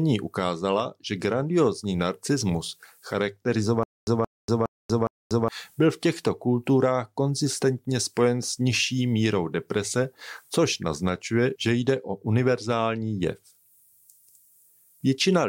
ukázala, že grandiozní narcismus, charakterizovaný byl v těchto kulturách konzistentně spojen s nižší mírou deprese, což naznačuje, že jde o univerzální jev. Většina